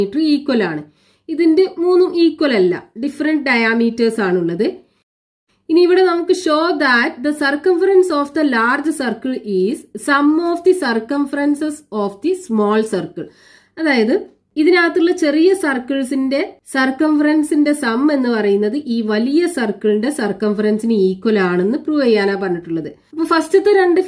equal ആണ് ഇതിന്റെ മൂന്നും ഈക്വൽ അല്ല ഡിഫറെന്റ് ഡയാമീറ്റേഴ്സ് ആണുള്ളത് ഇനി ഇവിടെ നമുക്ക് show that the circumference of the large circle is sum of the circumferences of the small circle അതായത് ഇതിനകത്തുള്ള ചെറിയ സർക്കിൾസിന്റെ സർക്കംഫറൻസിന്റെ സം എന്ന് പറയുന്നത് ഈ വലിയ സർക്കിളിന്റെ സർക്കംഫറൻസിന് ഈക്വൽ ആണെന്ന് പ്രൂവ് ചെയ്യാനാണ് പറഞ്ഞിട്ടുള്ളത് അപ്പൊ ഫസ്റ്റത്തെ രണ്ട്